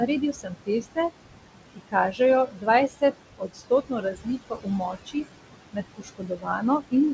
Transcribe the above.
Naredil sem teste, ki kažejo dvajsetodstotno razliko v moči med poškodovano in